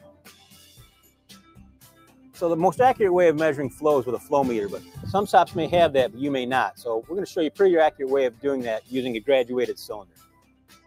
So the most accurate way of measuring flow is with a flow meter, but some shops may have that, but you may not. So we're gonna show you a pretty accurate way of doing that using a graduated cylinder.